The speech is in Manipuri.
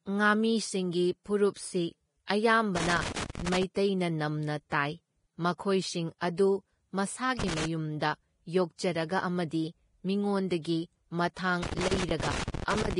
ꯉꯥꯃꯤꯁꯤꯡꯒꯤ ꯐꯨꯔꯨꯞꯁꯤ ꯑꯌꯥꯝꯕꯅ ꯃꯩꯇꯩꯅ ꯅꯝꯅ ꯇꯥꯏ, ꯃꯈꯣꯏꯁꯤꯡ ꯑꯗꯨ ꯃꯁꯥꯒꯤ ꯃꯌꯨꯝꯗ ꯌꯣꯛꯆꯔꯒ ꯑꯃꯗꯤ ꯃꯤꯉꯣꯟꯗꯒꯤ ꯃꯊꯥꯡ ꯂꯩꯔꯒ ꯑꯃꯗꯤ